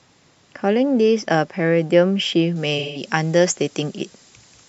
calling this a paradigm shift may understating it